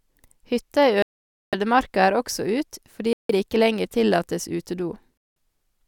Hytta i ødemarka er også ut, fordi det ikke lenger tillates utedo.